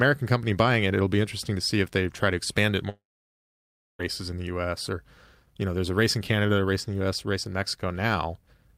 American company buying it, it'll be interesting to see if they try to expand it more races in the U.S. or, you know, there's a race in Canada, a race in the U.S., a race in Mexico now,